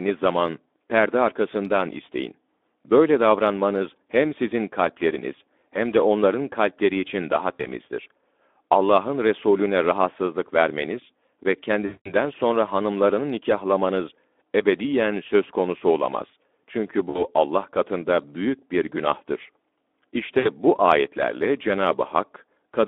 zaman perde arkasından isteyin. Böyle davranmanız hem sizin kalpleriniz hem de onların kalpleri için daha temizdir. Allah'ın Resulüne rahatsızlık vermeniz ve kendisinden sonra hanımlarını nikahlamanız ebediyen söz konusu olamaz. Çünkü bu Allah katında büyük bir günahtır. İşte bu ayetlerle Cenab-ı Hak,